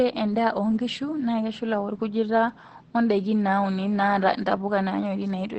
endaa onkishu na keshula orkujita oo ndaikin nauni naata ntapuka naanyori